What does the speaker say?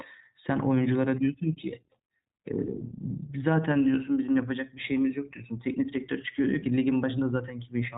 Sen oyunculara diyorsun ki e, zaten diyorsun bizim yapacak bir şeyimiz yok diyorsun. Teknik direktör çıkıyor diyor ki ligin başında zaten kimin